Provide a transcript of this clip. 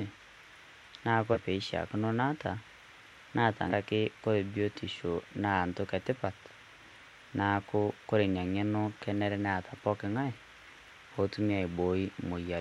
naa peishaakino naata teng'araki ore biotisho naa entoki etipat neeku ore Ina ng'eno kenare Neeta pooki ng'ae peetumi aiboi imoyiaritin